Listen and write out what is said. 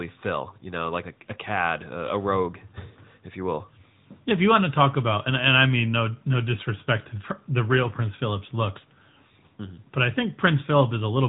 Phil. You know, like a, a cad, a, a rogue, if you will. If you want to talk about, and, and I mean no no disrespect to the real Prince Philip's looks, mm-hmm. but I think Prince Philip is a little